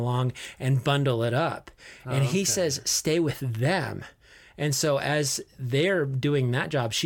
along and bundle it up. Oh, and he okay. says, "Stay with them." And so as they're doing that job, she's